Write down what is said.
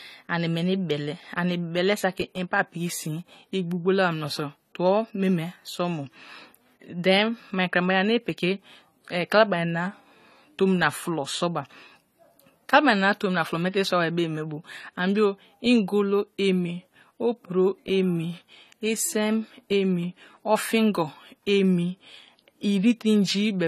ani weni be̱le̱, ani bele sukri inpa piki su̱n agbola ba muno so̱ tno meme so mo then mai kra maye ane i piki kakban na tomina aulo so̱ba. Kalabari na tomina prelo me te iss war beyeme bu curs be ingolo emi opuro emi sam emi ofings enir rite inji